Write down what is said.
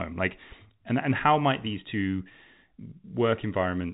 home, like, and and how might these two work environments